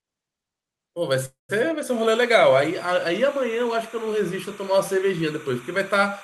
Pô, vai ser, vai ser um rolê legal. Aí, a- aí amanhã eu acho que eu não resisto a tomar uma cervejinha depois, porque vai estar mais,